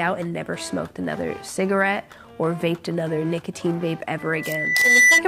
out and never smoked another cigarette or vaped another nicotine vape ever again. In the second